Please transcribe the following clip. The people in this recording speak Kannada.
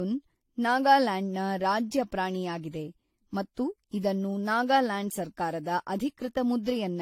ನಾಗಾಲ್ಯಾಂಡ್‌ನ ರಾಜ್ಯ ಪ್ರಾಣಿಯಾಗಿದೆ ಮತ್ತು ಇದನ್ನು ನಾಗಾಲ್ಯಾಂಡ್ ಸರ್ಕಾರದ ಅಧಿಕೃತ ಮುದ್ರೆಯನ್ನಾಗಿ